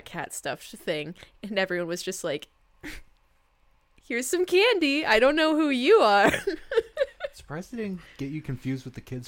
cat stuffed thing and everyone was just like here's some candy. I don't know who you are. Surprised they didn't get you confused with the kids